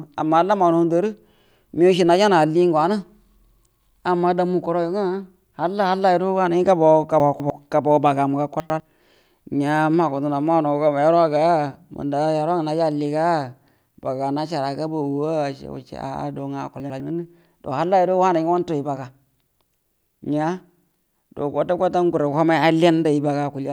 anma hulla mai nau handa arə məgaw cie najanə alligə ngə wanə, amma dau mu kurau yu halla halla guəro huanay gabou baga mungə akulal ngəa mugudə nau maunaw yeswa ga yerwa ngə naji alliga, baga nacəarya gabouguga ah dou nga akulal ja rə ngundu, dou halla yu guəro wahago wantoy ɓaga kwata kwata gərə humay alliyen də ay baga akulja